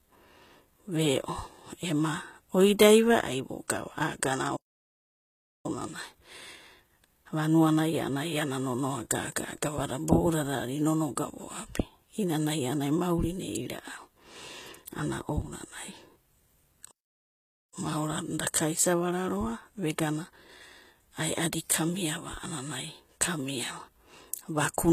Veo, ema, oidaiva ai vogava, agana ao nonai vanuarai a'annana iana nonoa'gaga. gavada boudada nonoga voabi, ieinanai. a'a maurina ei'ra'ava, ana ounanai mao ranadaka isa vararoa, vegana, aeadi ramiava a'ananai ramiava vakuna